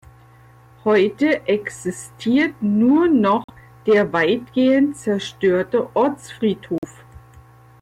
Heute existiert nur noch der weitgehend zerstörte Ortsfriedhof.